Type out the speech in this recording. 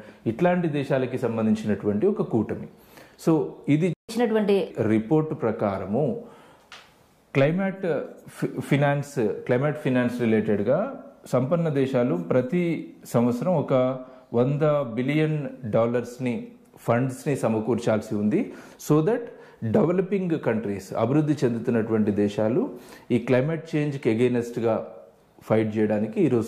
ఇట్లాంటి దేశాలకి సంబంధించినటువంటి ఒక కూటమి సో ఇది ఇచ్చినటువంటి రిపోర్ట్ ప్రకారము క్లైమేట్ ఫినాన్స్ క్లైమాట్ ఫినాన్స్ రిలేటెడ్గా సంపన్న దేశాలు ప్రతి సంవత్సరం ఒక వంద బిలియన్ డాలర్స్ని ఫండ్స్ని సమకూర్చాల్సి ఉంది సో దట్ డెవలపింగ్ కంట్రీస్ అభివృద్ధి చెందుతున్నటువంటి దేశాలు ఈ క్లైమేట్ చేంజ్కి ఎగెనెస్ట్గా ఫైట్ చేయడానికి